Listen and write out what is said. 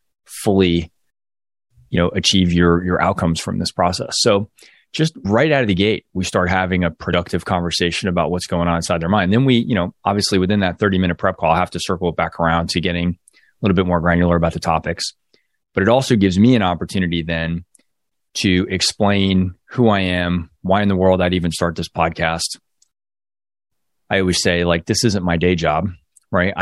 fully, you know, achieve your your outcomes from this process. So just right out of the gate, we start having a productive conversation about what's going on inside their mind. then we, you know, obviously within that 30 minute prep call, I have to circle back around to getting a little bit more granular about the topics. But it also gives me an opportunity then to explain who I am, why in the world I'd even start this podcast. I always say, like, this isn't my day job, right? I